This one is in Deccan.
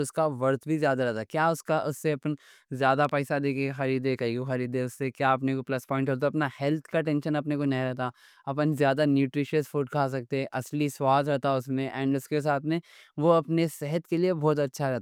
اُس کا ورتھ بھی زیادہ رہتا۔ کیا اُس سے اپنے زیادہ پیسہ دے کے خریدے، کہیں گے خریدے؟ اُس سے کیا اپنے کو پلس پوائنٹ ہوتا، اپنا ہیلتھ کا ٹینشن اپنے کو نہیں رہتا، اپنے زیادہ نیوٹریشس فوڈ کھا سکتے، اصلی سواد رہتا اُس میں، اور اُس کے ساتھ میں وہ اپنے صحت کے لیے بہت اچھا